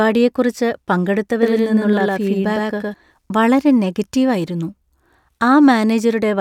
പരിപാടിയെക്കുറിച്ച് പങ്കെടുത്തവരിൽ നിന്നുള്ള ഫീഡ്ബാക്ക് വളരെ നെഗറ്റീവ് ആയിരുന്നു , ആ മാനേജരുടെ